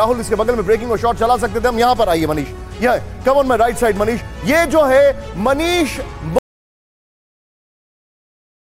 राहुल इसके बगल में ब्रेकिंग और शॉट चला सकते थे हम यहां पर आइए मनीष यह कमन में राइट साइड मनीष ये जो है मनीष